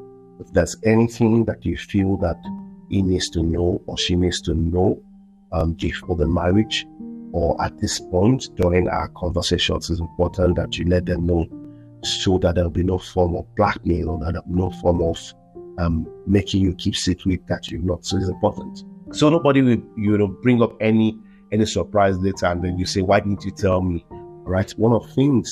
if there's anything that you feel that he needs to know or she needs to know um, before the marriage, or at this point during our conversations, it's important that you let them know so that there'll be no form of blackmail or that no form of um, making you keep secret that you've not. So it's important. So nobody will you know bring up any any surprise later and then you say, Why didn't you tell me? Right. One of things